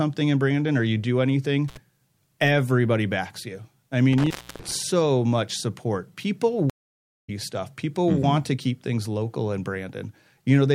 something in Brandon or you do anything, everybody backs you. I mean, so much support. People see stuff. People mm-hmm. want to keep things local in Brandon. You know, they